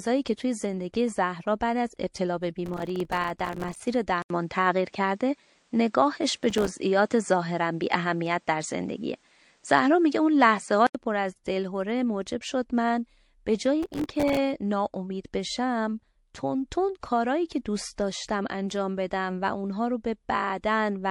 چیزایی که توی زندگی زهرا بعد از ابتلا به بیماری و در مسیر درمان تغییر کرده نگاهش به جزئیات ظاهرا بی اهمیت در زندگیه زهرا میگه اون لحظه های پر از دلهوره موجب شد من به جای اینکه ناامید بشم تون تون کارایی که دوست داشتم انجام بدم و اونها رو به بعدن